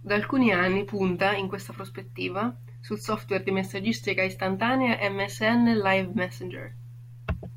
Da alcuni anni punta in questa prospettiva sul software di messaggistica istantanea MSN Live Messenger.